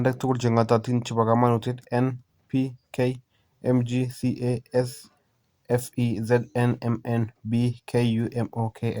bandek tuguuk che ng'ootiin che po kamanuutyet; N, P, K, Mg, Ca, S, Fe, Zn, Mn, B, Ku, Mo, Kl.